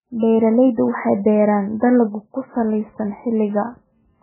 Beeraleydu waxay beeraan dalagyo ku salaysan xilliga.